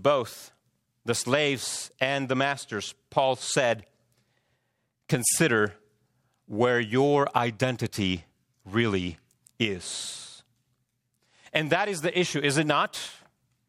both the slaves and the masters, Paul said, Consider where your identity really is. And that is the issue, is it not?